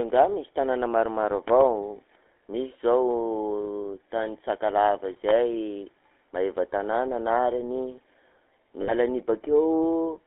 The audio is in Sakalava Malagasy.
Majungà misy tànana maromaro avao: misy zao tany sakalava zay Maevatanana anarany, miala an'io bakeo